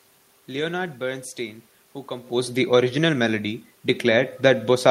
Leonard Bernstein, who composed the original melody, declared that